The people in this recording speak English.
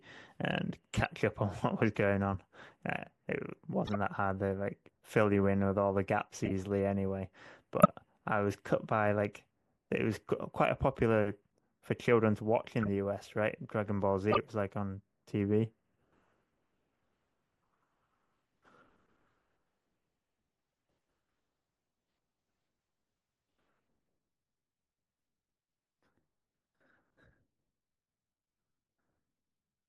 and catch up on what was going on. Uh, it wasn't that hard. They like fill you in with all the gaps easily anyway. But I was cut by like it was qu- quite a popular for children to watch in the US, right? Dragon Ball Z, it was like on TV.